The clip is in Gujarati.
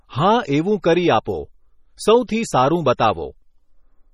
હા એવું કરી આપો સૌથી સારું બતાવો.